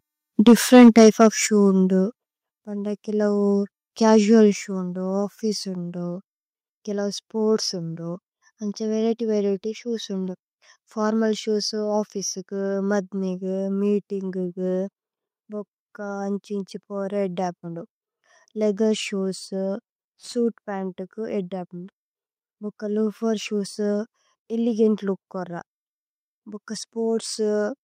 Different type അപ shoe ഉണ്ഡോ, പണ്ഡാ കേ ലോഗ കൈജൌല ശൂ ഉണ്ഡോ, ഓഫിസ ഉന്ഡോ, കേ ലോഗ സ്പോര്സ ഉണ്ഡോ, അനചാ വേരേടീ വേരേടീ ശൂസ ഉണ്ഡോ। ഫാര്മല ശൂസ ഓഫിസ കു, മധ്മീ ഗു, മീടിംഗ ഗു, ബുക അന്ചീംച പോര ഏഡ़ാപന്ഡു, ലേധര ശൂസ, സൂട പൈന്ട കു ഏഡ़ാപന്ഡു, ബുക ലൂഫര ശൂസ, ഇലിഗേംട ലൂക കോരാ, ബുക സ്പോര്സ,